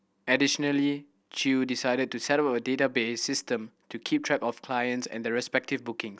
additionally Chew decided to settle a database system to keep track of clients and their respective bookings